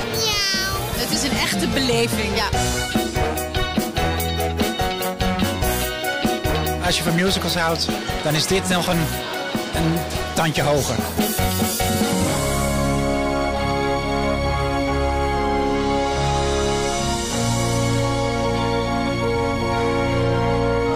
Ja. Het is een echte beleving, ja. Als je van musicals houdt, dan is dit nog een, een tandje hoger.